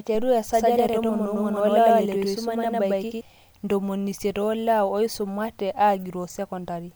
aiteru te 14% oolewa leitu eisuma nebaiki 80 % oolewa ooisumate aagiroo secondary